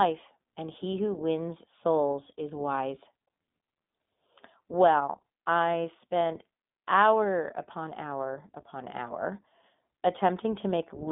life, and he who wins souls is wise." Well, I spent hour upon hour upon hour attempting to make